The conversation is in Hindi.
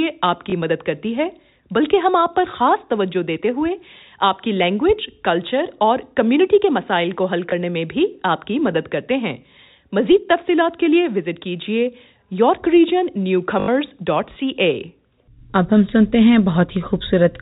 लिए आपकी मदद करती है बल्कि हम आप पर खास तवज्जो देते हुए आपकी लैंग्वेज कल्चर और कम्युनिटी के मसाइल को हल करने में भी आपकी मदद करते हैं मजीद तफसीत के लिए विजिट कीजिए York Region newcomers dot C A अब हम सुनते हैं बहुत ही खूबसूरत